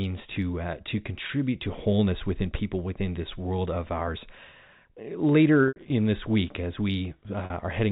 means to uh, to contribute to wholeness within people within this world of ours later in this week, as we uh, are heading